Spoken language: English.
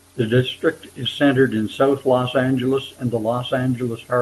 The district is centered in South Los Angeles and the Los Angeles Harbor